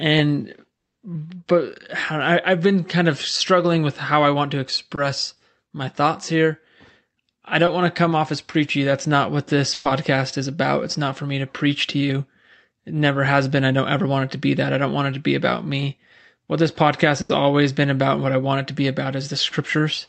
And but I, I've been kind of struggling with how I want to express my thoughts here. I don't want to come off as preachy. That's not what this podcast is about. It's not for me to preach to you. It never has been. I don't ever want it to be that. I don't want it to be about me. What this podcast has always been about, what I want it to be about, is the scriptures.